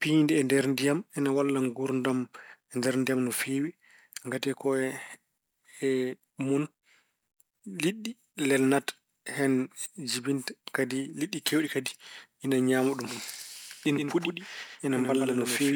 piindi e nder ndiyam ina walla nguurdam e nder ndiyam no feewi. Ngati ko e mun liɗɗi lelnata, hen jibinta. Kadi liɗɗi keewɗi kadi ina ñaama ɗum. Ɗiin puɗi ina mballa no feewi